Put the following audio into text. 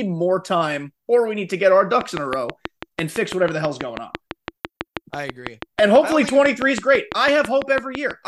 more time, or we need to get our ducks in a row and fix whatever the hell's going on. I agree. And hopefully, 23 is great. I have hope every year.